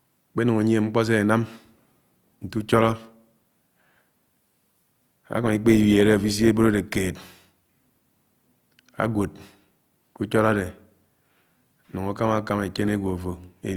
Ákpénúng ènyie mkpọ se ànám nte ùchọlọ àkàmá ikpé iwìelé afo-isio, ebod adé kéed ànwod kú-ùchọlọ adé ànáng àkamá àkamá èchén ágwo afó